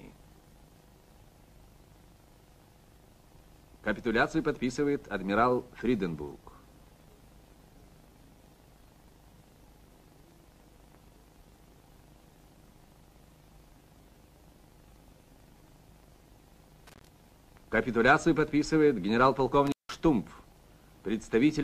Капитуляцию подписывает адмирал Фриденбург. Капитуляцию подписывает генерал-полковник Штумп, представитель